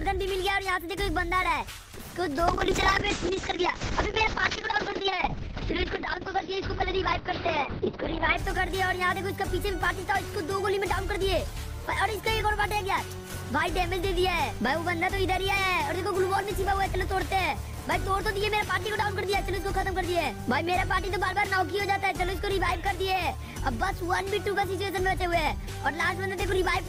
gun भी मिल गया और यहाँ से देखो एक बंदा रहा है इसको दो गोली चलाया मिस कर गया अभी मेरा पार्टी को डाउन कर दिया है चलो इसको डाउन तो कर दिया इसको पहले रिवाइव करते हैं इसको रिवाइव तो कर दिया और यहाँ देखो इसका पीछे भी पार्टी था इसको दो गोली में डाउन कर दिए और इसका एक और पार्टी गया भाई डैमेज दे दिया है भाई वो बंदा तो इधर ही आया है और देखो ग्लूबॉल में छिपा हुआ है चलो तोड़ते हैं भाई तोड़ तो दिए मेरा पार्टी को डाउन कर दिया चलो इसको खत्म कर दिए भाई मेरा पार्टी तो बार बार नौकी हो जाता है चलो इसको रिवाइव कर दिए अब बस वन बी टू का सिचुएशन में बचे हुए हैं और लास्ट बंदा देखो रिवाइव